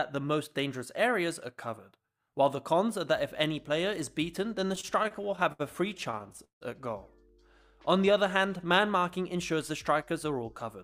that the most dangerous areas are covered, while the cons are that if any player is beaten then the striker will have a free chance at goal. On the other hand, man marking ensures the strikers are all covered,